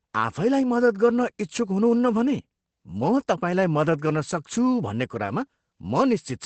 आफैलाई मद्दत गर्न इच्छुक हुनुहुन्न भने म तपाईँलाई मद्दत गर्न सक्छु भन्ने कुरामा म निश्चित